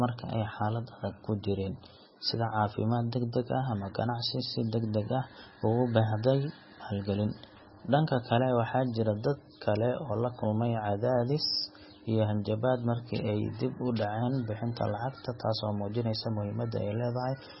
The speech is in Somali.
marka ay xaalad adag ku jireen, sida caafimaad degdeg ah ama ganacsi si degdeg ah ugu baahday maalgelin. Dhanka kale, waxaa jira dad kale oo la kulmay cadaadis iyo hanjabaad markii ay dib u dhaceen bixinta lacagta, taasoo muujineysa muhiimadda ay leedahay